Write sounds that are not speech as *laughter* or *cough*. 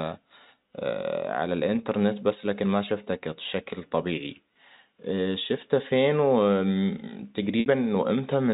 *hesitation* على الإنترنت بس لكن ما شفته كشكل طبيعي. *hesitation* شفته فين؟ وتقريباً و امتي؟